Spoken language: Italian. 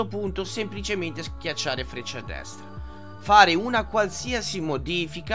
punto semplicemente schiacciare freccia a destra fare una qualsiasi modifica